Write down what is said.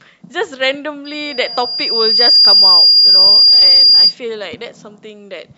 just randomly that topic will just come out you know and I feel like that's something that